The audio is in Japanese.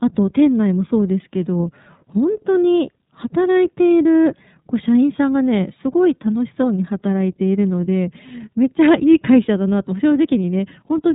あと店内もそうですけど本当に働いているこう社員さんがねすごい楽しそうに働いているのでめっちゃいい会社だなと正直にね本当